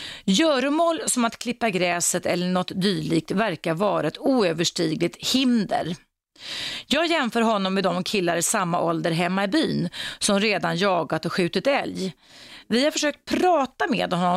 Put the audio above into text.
Göromål som att klippa gräset eller något dylikt verkar vara ett oöverstigligt hinder. Jag jämför honom med de killar i samma ålder hemma i byn som redan jagat och skjutit älg. Vi har försökt prata med